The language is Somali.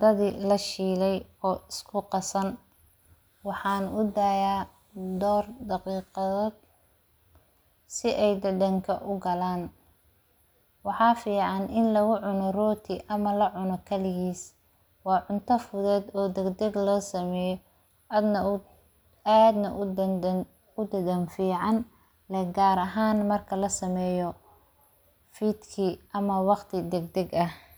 lashiile oo isku qasaan waxan udaya door daqiqadhod si ay dadanka u galaan waxa fican in lagu cuno rooti ama lacuno kaligis wa cunta fudheed oo dagdag losameyo aad na udadan fican gaar ahan marka lasameyo fidki ama waqti daqadaq aah.